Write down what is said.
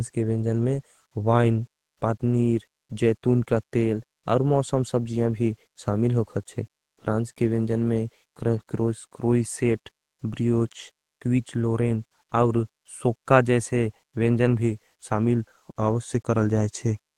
के विन्जन में वाइन, पातनीर, जैतून का तेल और मौसम सबजियां भी सामिल हो खत छे। फ्रांस के विन्जन में croissant, brioche, quiche Lorraine और सोका जैसे विन्जन भी सामिल और से करल जाएच्छे।